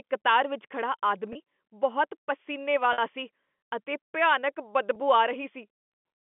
ਕਤਾਰ ਵਿੱਚ ਖੜ੍ਹਾ ਆਦਮੀ ਬਹੁਤ ਪਸੀਨੇ ਵਾਲਾ ਸੀ ਅਤੇ ਭਿਆਨਕ ਬਦਬੂ ਆ ਰਹੀ ਸੀ।